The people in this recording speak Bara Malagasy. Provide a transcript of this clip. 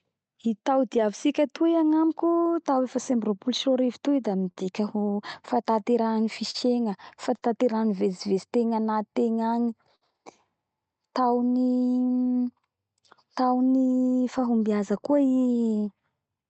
I tao diavitsika tsika atoy agnamiko tao efatsy amby ropolo sy roa arivo toy da midika ho fataterahany fisegna; fataterany vetsivetsy tegna anaty tegna agny tao ny tao ny fahombiaza koa i